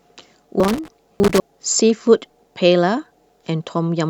Udon Seafood Paella and Tom Yam